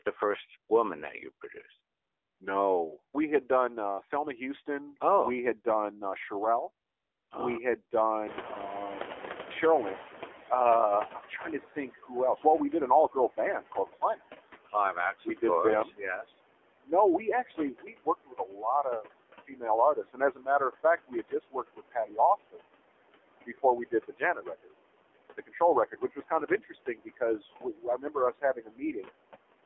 the first woman that you produced? No. We had done uh, Thelma Houston. Oh. We had done uh, Cherrelle. Oh. We ah. had done um, Cheryl Lynn. Uh, I'm trying to think who else. Well, we did an all girl band called Climax. Climax, we did course, them. Yes. No, we actually we worked with a lot of female artists, and as a matter of fact, we had just worked with Patti Austin before we did the Janet record, the Control record, which was kind of interesting because w- I remember us having a meeting